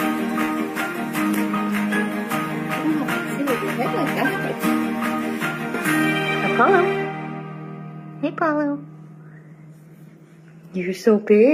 Apollo. Hey, Apollo. You're so big